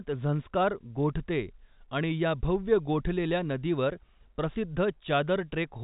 झंस्कार गोठते आणि या भव्य गोठलेल्या नदीवर प्रसिद्ध चादर ट्रेक